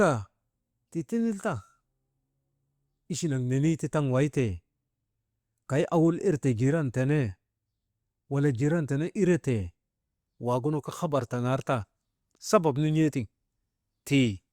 kaa tii tinil tan. Ichi nak nenii ta taŋ waytee, kay awul wirtee, jiiran tenee, wala jiiran tenee iretee waagunu kaa habar tanartan, sabab nu n̰ee tiŋ, tii